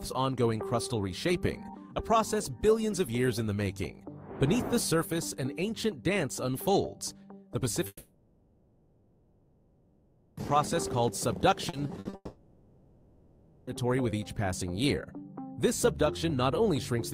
ongoing crustal reshaping, a process billions of years in the making. Beneath the surface, an ancient dance unfolds. The Pacific a process called subduction, territory with each passing year. This subduction not only shrinks